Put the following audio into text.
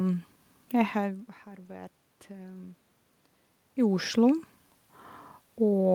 Jeg heu har vært i Oslo